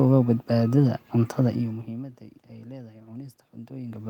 ogow badbaadada cuntada iyo muhiimada ay leedahay cunista cuntooyinka